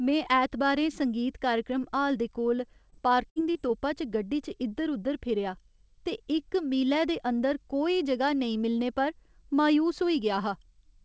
में ऐतबारें संगीत कार्यक्रम हाल दे कोल पार्किंग दी तोपा च गड्डी च इद्धर उद्धर फिरेआ ते इक मीलै दे अंदर कोई जगह नेईं मिलने पर मायूस होई गेआ हा।